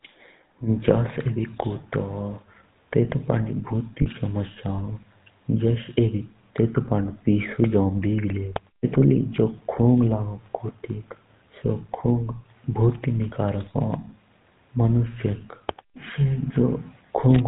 जुस अबी कुत्तो होन तो तेसकी समस्या भूति होन। जुस कुत्ते पंडो पिसु जाओन बिगली और जो खुँग लागो कुत्तो पंडी सो खोंग भूति निकलि होन सो आदमीक।